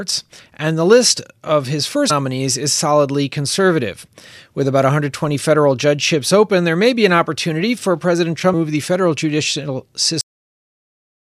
courts, and the list of his first nominees is solidly conservative. With about 120 federal judgeships open, there may be an opportunity for President Trump move the federal judicial system to